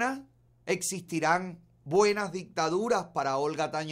Existirán buenas dictaduras para Olga Tañón.